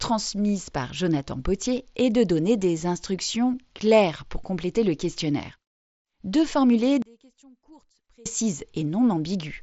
transmise par Jonathan Potier est de donner des instructions claires pour compléter le questionnaire, de formuler des questions courtes, précises et non ambiguës,